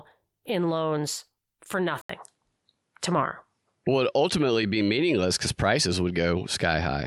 in loans for nothing tomorrow. Well, it'd ultimately be meaningless because prices would go sky high.